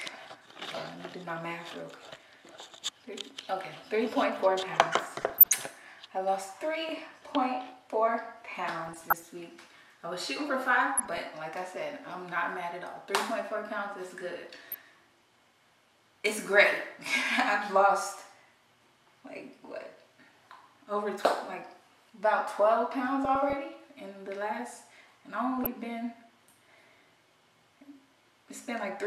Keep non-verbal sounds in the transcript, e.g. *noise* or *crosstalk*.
let me do my math real quick. Okay, 3.4 pounds. I lost 3.4 pounds this week. I was shooting for five, but like I said, I'm not mad at all. 3.4 pounds is good. It's great. *laughs* I've lost over like about 12 pounds already in the last, and I only been, it's been like